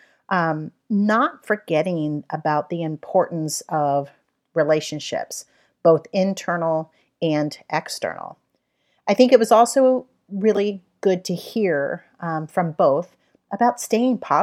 um, not forgetting about the importance of relationships, both internal and external. I think it was also really good to hear um, from both about staying